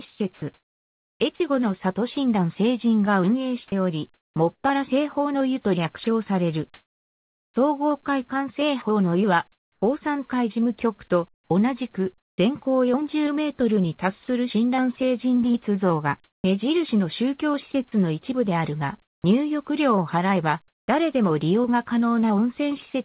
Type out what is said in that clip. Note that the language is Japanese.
施設。越後の里診断成人が運営しており、もっぱら西法の湯と略称される。総合会館西法の湯は、法産会事務局と同じく全高40メートルに達する診断成人立像が、目印の宗教施設の一部であるが、入浴料を払えば、誰でも利用が可能な温泉施設